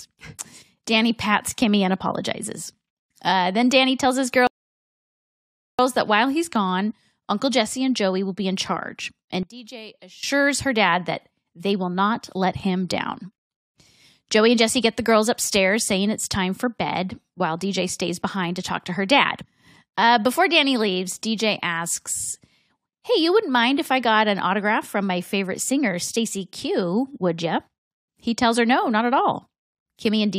Danny pats Kimmy and apologizes. Uh, then Danny tells his girls that while he's gone, Uncle Jesse and Joey will be in charge, and DJ assures her dad that they will not let him down. Joey and Jesse get the girls upstairs, saying it's time for bed, while DJ stays behind to talk to her dad. Uh, before Danny leaves, DJ asks, Hey, you wouldn't mind if I got an autograph from my favorite singer, Stacy Q, would ya? He tells her no, not at all. Kimmy and